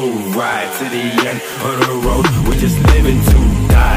will ride to the end of the road. We just living to die.